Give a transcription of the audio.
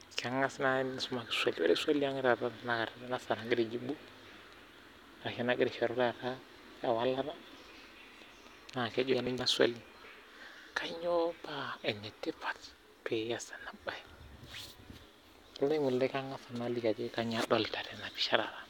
kaang'as naah aisumaki swali, ore swali ang' taata tenakata tenasaa nagira aijibu, arashu nagira aishoru taata naah ewalata, naah kejo inji ena swali, kaanyio paa enetipat pias ena bae. Kang'asa ayeu naaliki ajoki kanyio adolita tena pisha taata